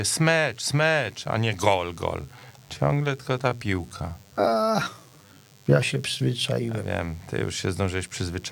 smecz, smecz, a nie gol, gol. Ciągle tylko ta piłka. A, ja się przyzwyczaiłem. Ja wiem, ty już się zdążyłeś przyzwyczaić,